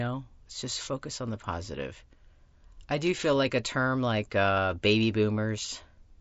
know? Let's just focus on the positive. I do feel like a term like uh, baby boomers